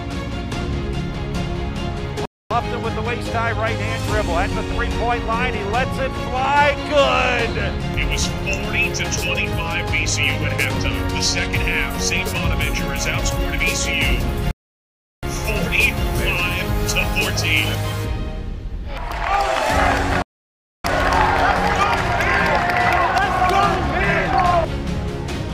Lofton with the waist high right hand dribble at the three point line. He lets it fly. Good. It was 40 to 25 VCU at halftime. The second half, St. Bonaventure is outscored of VCU